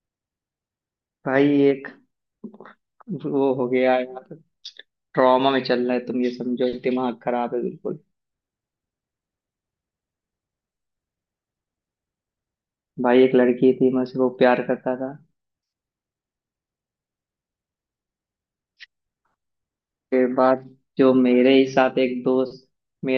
भाई एक वो हो गया है ट्रॉमा में चल रहा है तुम ये समझो दिमाग खराब है बिल्कुल भाई एक लड़की थी मैं उससे वो प्यार करता था फिर बाद जो मेरे ही साथ एक दोस्त